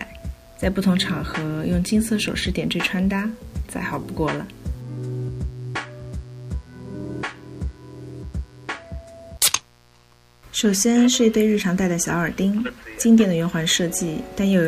来，在不同场合用金色首饰点缀穿搭，再好不过了。首先是一对日常戴的小耳钉，经典的圆环设计，但又有